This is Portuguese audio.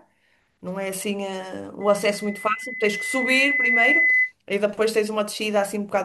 não é assim eh, o acesso muito fácil. Tens que subir primeiro e depois tens uma descida assim um bocado